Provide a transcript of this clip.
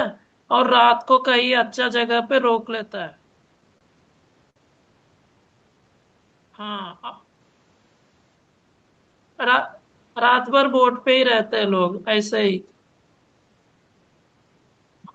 और रात को कहीं अच्छा जगह पे रोक लेता है हाँ अ- रा, रात भर बोट पे ही रहते हैं लोग ऐसे ही